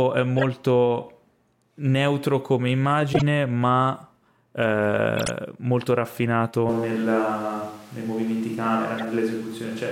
è molto neutro come immagine, ma eh, molto raffinato nella, nei movimenti camera, nell'esecuzione, eccetera.